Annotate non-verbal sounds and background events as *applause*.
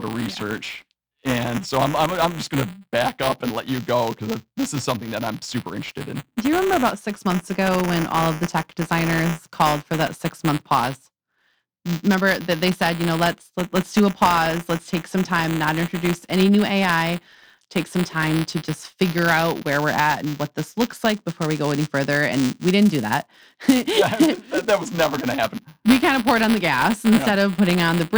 of research and so I'm I'm, I'm just going to back up and let you go because this is something that I'm super interested in. Do you remember about six months ago when all of the tech designers called for that six month pause? Remember that they said, you know, let's let, us let us do a pause. Let's take some time, not introduce any new AI. Take some time to just figure out where we're at and what this looks like before we go any further. And we didn't do that. *laughs* that, that, was never going to happen. We kind of poured on the gas instead yeah. of putting on the